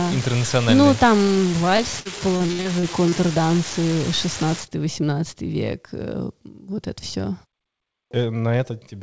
Интернациональный. Ну, там вальсы, полонезы, контрдансы 16-18 век. Э, вот это все. э, на это тебя